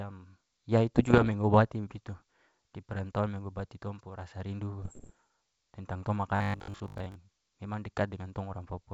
macam itu juga mengobati begitu. Di perantauan mengobati tong pu rasa rindu tentang tong makanan yang tong suka ini, memang dekat dengan tong orang papua.